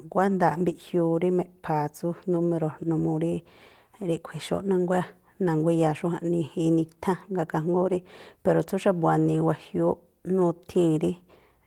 nguá nda̱a̱ꞌ mbiꞌjiuu rí meꞌpha̱a̱ tsú núme̱ro̱, numuu rí ríꞌkhui̱ xú, na̱nguá i̱ya̱a xú jaꞌnii inithá, jngáa̱ kajngóó rí. Pero tsú xa̱bu̱ wanii wajiúúꞌ nuthii̱ rí